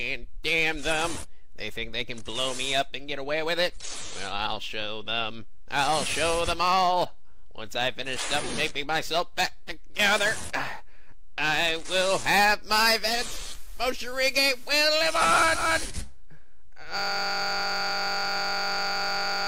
damn them. They think they can blow me up and get away with it? Well, I'll show them. I'll show them all. Once I finish up taping myself back together, I will have my vengeance. Moshirige will live on! Ah, my